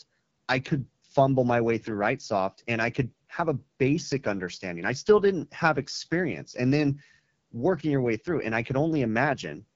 i could fumble my way through Wrightsoft and I could have a basic understanding. I still didn't have experience. And then working your way through. And I could only imagine